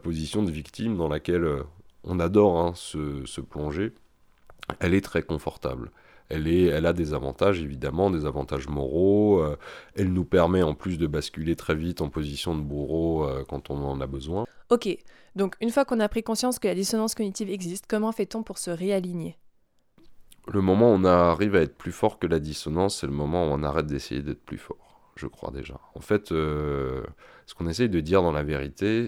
position de victime dans laquelle euh, on adore hein, se plonger, elle est très confortable. Elle, est, elle a des avantages, évidemment, des avantages moraux. Euh, elle nous permet en plus de basculer très vite en position de bourreau euh, quand on en a besoin. Ok, donc une fois qu'on a pris conscience que la dissonance cognitive existe, comment fait-on pour se réaligner Le moment où on arrive à être plus fort que la dissonance, c'est le moment où on arrête d'essayer d'être plus fort, je crois déjà. En fait, euh, ce qu'on essaye de dire dans la vérité,